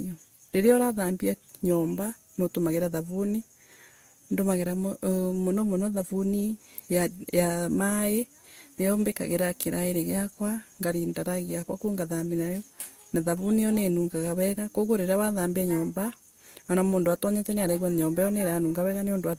iyo. Riria wathambia nyomba niutumagira thavuti. Ndumagira muno muno thavuri ya ya ya maii niyo mbikagira kirairi yakwa ngarinda ragi yakwa iria kuthambi nayo. Nathavuniiyo nii nungaga wega koguo riria wathambianyomba, ana munduatonyete niaregua nyomba iyo niiranunga wega nondu wa